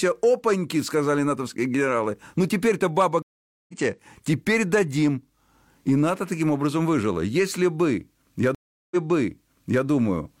Опаньки, сказали натовские генералы. Ну, теперь-то бабок дадите? Теперь дадим. И НАТО таким образом выжило. Если бы, я думаю,